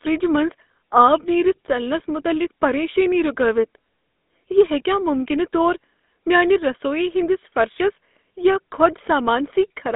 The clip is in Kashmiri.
فرٛج منٛزٕ آب نیرِتھ ژلنس متعلق پریشانی ركٲوِتھ۔ یہ ہیٚكیہ مُمکنہٕ طور میٲنہ رسویی ہنٛدِس فرشس یا خود سامانہٕ سٕے